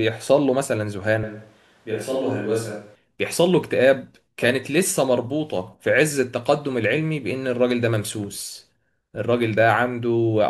بيحصل له مثلا ذهان بيحصل له هلوسة بيحصل له اكتئاب كانت لسه مربوطة في عز التقدم العلمي بإن الراجل ده ممسوس الراجل ده عنده